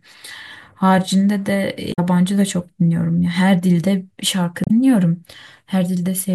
Haricinde de e, yabancı da çok dinliyorum ya. Her dilde bir şarkı dinliyorum. Her dilde